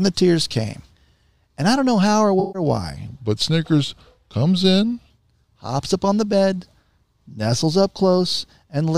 the tears came. And I don't know how or what why, but Snickers comes in, hops up on the bed, nestles up close, and